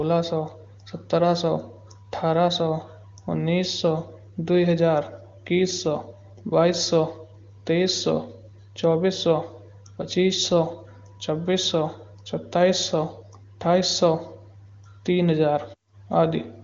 सोलह सौ, सत्रह सौ, अठारह सौ, उन्नीस सौ, दो हजार। इक्कीस सौ, बाइस सौ, तेईस सौ, चौबीस सौ, पच्चीस सौ, छब्बीस सौ, सत्ताईस सौ, अट्ठाईस सौ, उन्तीस सौ, तीन हजार आदि।